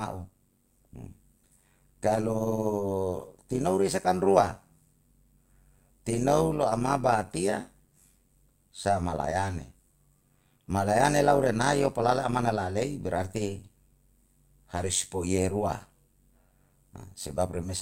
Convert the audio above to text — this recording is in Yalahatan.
kalo tino risakan ruwa tino lo ama batia sa malayane malayane laure nayo pelala amane lalei berarti harisipo ieruwa sebab remesa